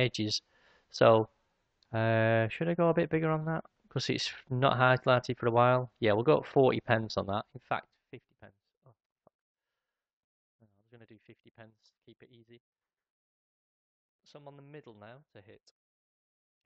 ages so uh, should I go a bit bigger on that because it's not highlighted for a while yeah we'll go 40 pence on that in fact 50 pence oh fuck I was gonna do 50 pence keep it easy so I'm on the middle now to hit